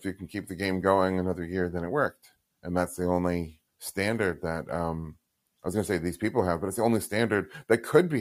you can keep the game going another year, then it worked and that's the only standard that um, I was going to say these people have, but it's the only standard that could be